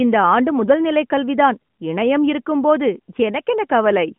இந்த ஆண்டு முதல் நிலை கல்வி தான். இணையம் இருக்கும்போது எனக்கு என்ன கவலை!